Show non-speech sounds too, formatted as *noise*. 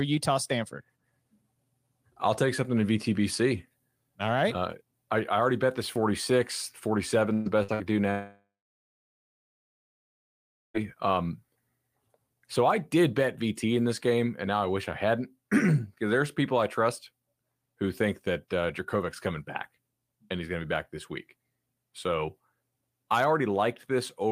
Utah Stanford? I'll take something to VTBC. All right. Uh, I, I, already bet this 46. 47 is the best I could do now Um, so I did bet VT in this game, and now I wish I hadn't because *clears throat* there's people I trust who think that uh, Jurkovec's coming back and he's going to be back this week. So I already liked this